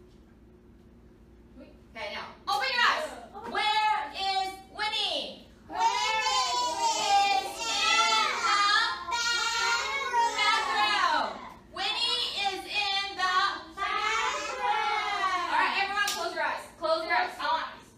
Okay, now open your eyes. Where is Winnie? Where is in the bathroom? Winnie is in the bathroom. All right, everyone, close your eyes. Close your eyes. I want